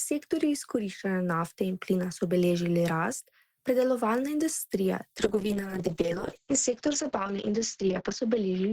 sektorju izkoriščanja nafte in plina so beležili rast, predelovalna industrija, trgovina na debelo in sektor zabavne industrije pa so beležili